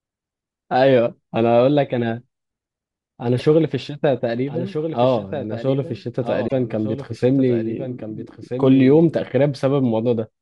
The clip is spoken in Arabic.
ايوه انا اقول لك انا انا شغل في الشتاء تقريبا اه انا شغل في الشتاء تقريبا كان بيتخصم لي كل يوم تاخيرات بسبب الموضوع ده